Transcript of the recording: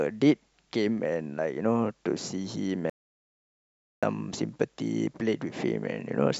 did came and like you know to see him some sympathy played with him you know